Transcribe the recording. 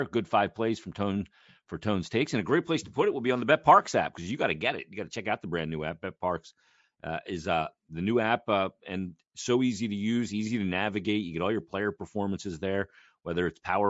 Good five plays from Tone for Tone's takes, and a great place to put it will be on the BetParx app because you got to get it. You got to check out the brand new app. BetParx uh, is uh, the new app, uh, and so easy to use, easy to navigate. You get all your player performances there, whether it's power